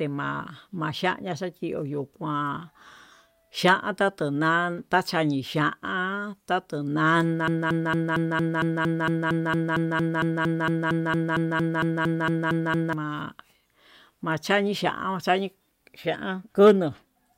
ma'a makiana maxhachi ma'a, xhian nda'a tuu na'a maxhiani xhián ta tunana ma'a chiani xhian machañi ya'a kunuu